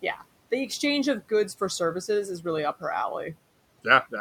yeah. The exchange of goods for services is really up her alley. Yeah, yeah